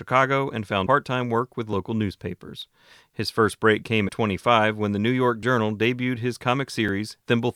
Chicago and found part time work with local newspapers. His first break came 25 when the New York Journal debuted his comic series, Thimble